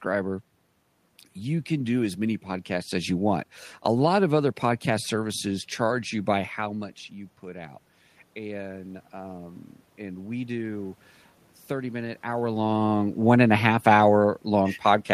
subscriber you can do as many podcasts as you want. A lot of other podcast services charge you by how much you put out, and um, and we do 30 minute, hour long, one and a half hour long podcasts,